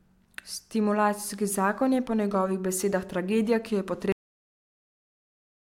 Stimulacijski zakon je po njegovih besedah tragedija, ki jo je potrebno